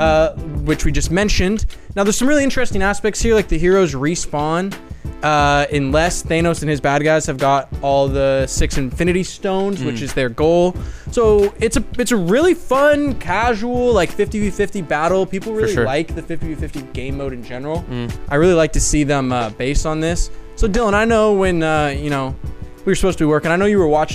uh, which we just mentioned. Now, there's some really interesting aspects here, like the heroes respawn uh, unless Thanos and his bad guys have got all the six Infinity Stones, mm. which hmm. is their goal. So it's a it's a really fun, casual, like 50v50 battle. People really sure. like the 50v50 game mode in general. Mm. I really like to see them uh, based on this. So Dylan, I know when uh, you know we were supposed to be working. I know you were watching